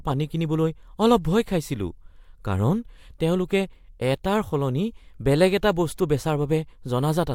পানী কিনিবলৈ অলপ ভয় খাইছিলোঁ কাৰণ তেওঁলোক এটাৰ সলনি বেলেগ এটা বস্তু বেচাৰ বাবে জনাজাত